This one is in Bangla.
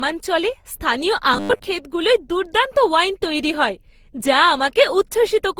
গ্রামাঞ্চলে স্থানীয় আঙুর ক্ষেতগুলোয় দুর্দান্ত ওয়াইন তৈরি হয় যা আমাকে উচ্ছ্বসিত